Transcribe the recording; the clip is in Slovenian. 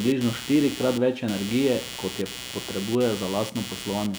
približno štirikrat več energije, kot je potrebujejo za lastno poslovanje.